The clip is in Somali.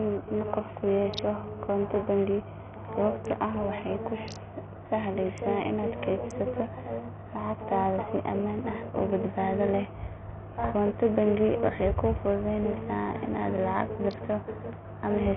in qofku yeesho koonto bangi sababtoo ah waxay kuu sahlaysaa inaad kaydsato lacagtaada si amaan ah oo badbaado leh. Koonto bangi waxay kuu fududaynaysaa inaad lacag dirto ama